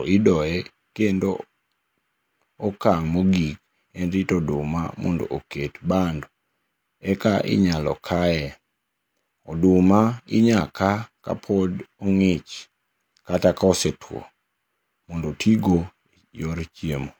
idoye kendo. Okang' mogik en rito oduma mondo oket bando, eka inyalo kaye. Oduma inyalo ka kapod ong'ich kata ka osetuo mondo ti go eyor chiemo.